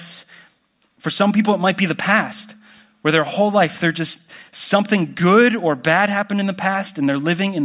For some people, it might be the past, where their whole life they're just something good or bad happened in the past, and they're living in